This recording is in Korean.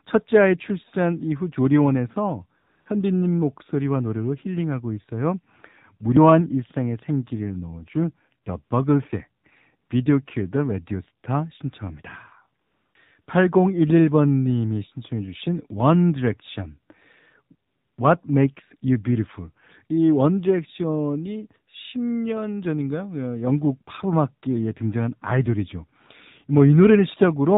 첫째 아이 출산 이후 조리원에서 현디님 목소리와 노래로 힐링하고 있어요. 무료한 일상의 생기를 넣어줄 The b 의 비디오 e o k 디오 스타 신청합니다. 8011번님이 신청해주신 원 n e 션 What makes you beautiful? 이 원디렉션이 10년 전인가요? 예, 영국 팝음악계에 등장한 아이돌이죠. 뭐 이 노래를 시작으로